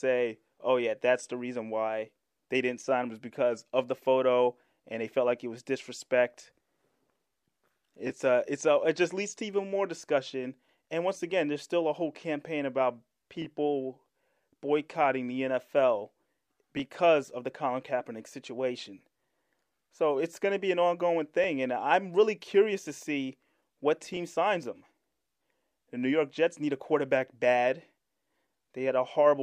say, oh, yeah, that's the reason why they didn't sign him was because of the photo and they felt like it was disrespect. It's a, it's a, it just leads to even more discussion. And once again, there's still a whole campaign about people boycotting the NFL because of the Colin Kaepernick situation. So it's going to be an ongoing thing, and I'm really curious to see what team signs him. The New York Jets need a quarterback bad. They had a horrible